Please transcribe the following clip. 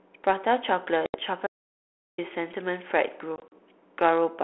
Prata Chocolate chappati chrysanthemum fried group garoupa